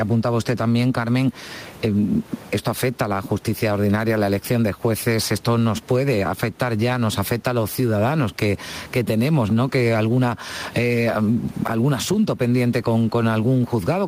apuntaba usted también, Carmen, Em, esto afecta a la justicia ordinaria, a la elección de jueces, esto nos puede afectar ya, nos afecta a los ciudadanos que, tenemos, ¿no? Que alguna, eh, algún asunto pendiente con algún juzgado,